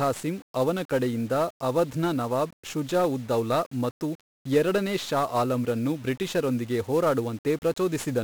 ಖಾಸಿಂ, ಅವನ ಕಡೆಯಿಂದ, ಅವಧ್ನ ನವಾಬ್ ಶುಜಾ ಉದ್ ದೌಲಾ ಮತ್ತು ಎರಡನೇ ಷಾ ಆಲಂರನ್ನು ಬ್ರಿಟಿಷರೊಡನೆ ಹೋರಾಡುವಂತೆ ಪ್ರಚೋದಿಸಿದನು.